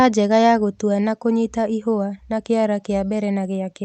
njega ya gũtua ni kũnyita ihũa na kĩara kĩa mbere na gĩa